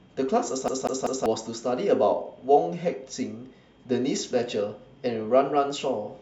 The class assignment was to study about Wong Heck Sing Denise Fletcher and Run Run Shaw